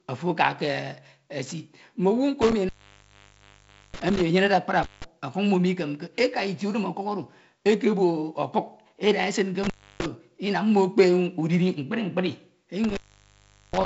afo aka eke esi, mm’owu nko enuyenede akpri ọkuk mmo mikemke eka Itie unin ọkuk oro ekebo ọkuk eda esin ke odo Inam mmo ekpe udiri mkpri mkpri enyuñ odo